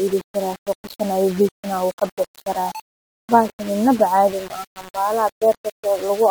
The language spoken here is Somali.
kafaideysa, said ayey u fican tahay